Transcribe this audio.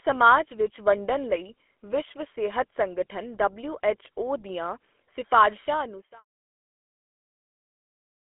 ਸਮਾਜ ਵਿੱਚ ਵੰਡਣ ਲਈ ਵਿਸ਼ਵ ਸਿਹਤ ਸੰਗਠਨ ਡਬਲਿਊ ਐੱਚ ਓ ਦੀਆਂ ਸਿਫ਼ਾਰ਼ਸ਼ਾਂ ਅਨੁਸਾਰ ਹੈਂਡ ਸੈਨੇਟਾਈਜ਼ਰਜ਼ ਅਤੇ